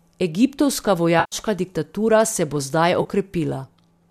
Egiptovska vojaška diktatura se bo zdaj okrepila.